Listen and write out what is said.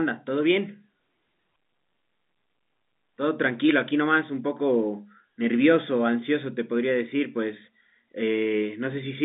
anda? ¿Todo bien? Todo tranquilo, aquí nomás un poco nervioso, ansioso te podría decir, pues eh, no sé si